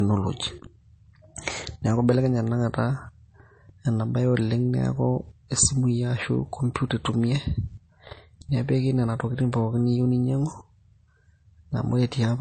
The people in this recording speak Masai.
technology. Neeku ibelekenye tanakata ena bae oleng' neeku isimui ashu inkompiuta itumiai, nepiki nena tokiting pookin niyieu ninyang'u, amu ore tiapa